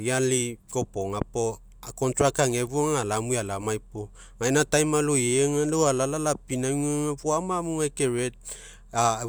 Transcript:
yearly koa iopoga puo, contract agefuaga alamue alamai puo gaina time aloiai alalao alapinauga, foama gae